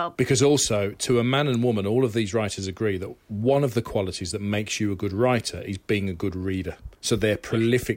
Because also, to a man and woman, all of these writers agree that one of the qualities that makes you a good writer is being a good reader. So they're prolific